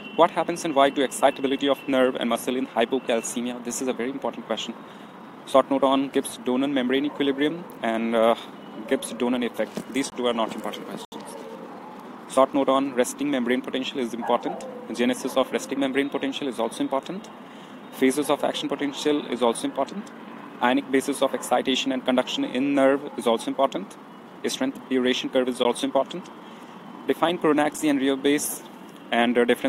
what happens and why to excitability of nerve and muscle in hypocalcemia? This is a very important question. Short note on Gibbs-Donnan membrane equilibrium and uh, Gibbs-Donnan effect. These two are not important questions. Short note on resting membrane potential is important. Genesis of resting membrane potential is also important. Phases of action potential is also important. Ionic basis of excitation and conduction in nerve is also important strength duration curve is also important. Define chronaxie and rheobase and the difference